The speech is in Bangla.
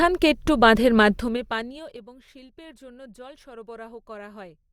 ভূথানকেট্টু বাঁধের মাধ্যমে পানীয় এবং শিল্পের জন্য জল সরবরাহ করা হয়।